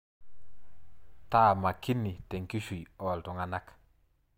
Taa makini tenkishui ooltung'anak.